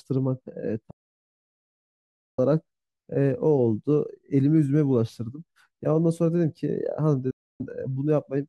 bulaştırmak e, olarak e, o oldu. Elimi yüzüme bulaştırdım. Ya ondan sonra dedim ki "Ya hanım dedim e, bunu yapmayayım.